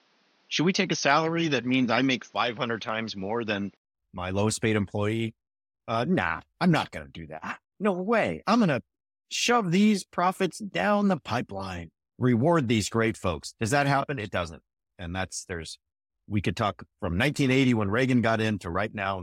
Should we take a salary that means I make 500 times more than my lowest paid employee? Uh, nah, I'm not going to do that. No way. I'm going to shove these profits down the pipeline, reward these great folks. Does that happen? It doesn't. And that's, there's, we could talk from 1980 when Reagan got in to right now. And